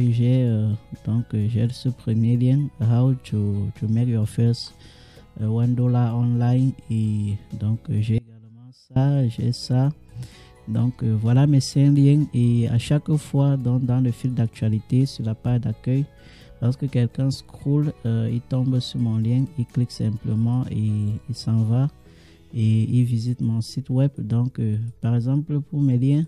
j'ai. Euh, donc, euh, j'ai ce premier lien, How to, Make Your First dollar Online et donc euh, j'ai ça, j'ai ça. Donc euh, voilà mes 5 liens et à chaque fois dans le fil d'actualité sur la page d'accueil, lorsque quelqu'un scroll, euh, il tombe sur mon lien, il clique simplement et il s'en va et il visite mon site web. Donc par exemple pour mes liens,